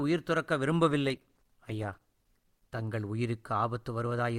உயிர் துறக்க விரும்பவில்லை ஐயா தங்கள் உயிருக்கு ஆபத்து வருவதாயிருந்தால்